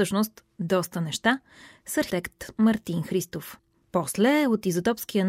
Всъщност, доста неща с архитект Мартин Христов. После от изотопския